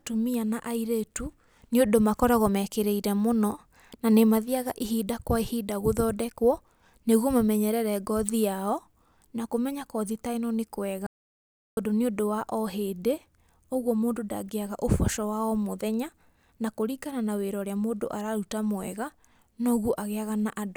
atumia na airĩtu, nĩ ũndũ makoragwo meekĩrĩire mũno, na nĩmathiaga ihinda kwa ihinda gũthondekwo nĩguo mamenyerere ngothi yao, na kũmenya kothi ta ĩno nĩ kwega, tondũ nĩũndũ wa o hĩndĩ. Ũguo mũndũ ndangĩaga ũboco wa o mũthenya, na kũringana na wira ũrĩa mũndũ araruta mwega, no guo agĩaga na andũ